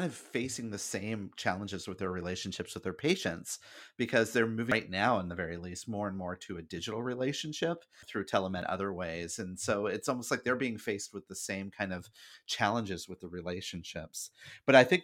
of facing the same challenges with their relationships with their patients because they're moving right now, in the very least, more and more to a digital relationship through telemedicine and other ways. And so it's almost like they're being faced with the same kind of challenges with the relationships. But I think